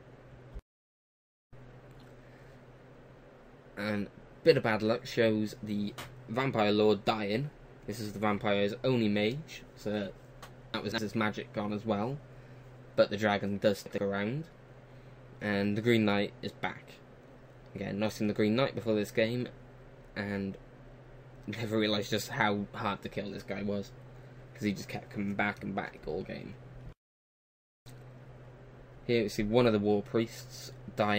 And bit of bad luck shows the Vampire Lord dying. This is the vampire's only mage, so that was his magic gone as well. But the dragon does stick around, and the Green Knight is back. Again, not seen the Green Knight before this game, and never realised just how hard to kill this guy was. Because he just kept coming back and back all game. Here we see one of the war priests die